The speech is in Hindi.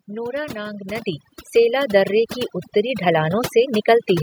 नूरानांग नदी सेला दर्रे की उत्तरी ढलानों से निकलती